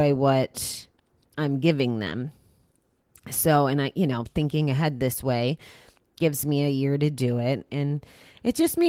what I'm giving them so, and I, you know, thinking ahead this way gives me a year to do it. And it just made